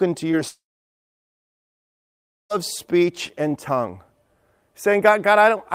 to your of speech and tongue. Saying, God, God, I don't, I